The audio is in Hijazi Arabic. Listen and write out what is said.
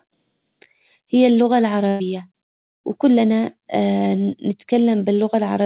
هي اللغة العربية وكلنا نتكلم باللغة